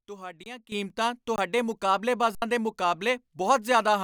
ਤੁਹਾਡੀਆਂ ਕੀਮਤਾਂ ਤੁਹਾਡੇ ਮੁਕਾਬਲੇਬਾਜ਼ਾਂ ਦੇ ਮੁਕਾਬਲੇ ਬਹੁਤ ਜ਼ਿਆਦਾ